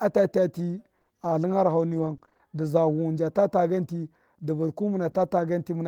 ata ta ti a ltṫn gharahau niwan dṫ zai vuwun jda ta ta gan ti, dṫ vṫruwun jda ta ta gan ti, muna